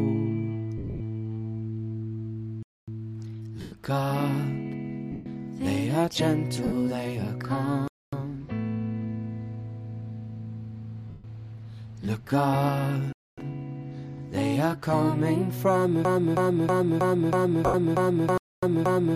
Look up, they are gentle, they are calm. Look God They are coming from